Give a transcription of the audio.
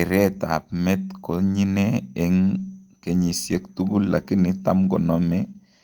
Kereret ab met konyine eng'kenyisiek tugul lakini tam konome